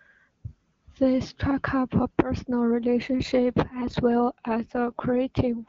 They struck up a personal relationship as well as a creative